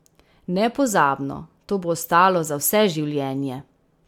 Nepozabno, to bo ostalo za vse življenje.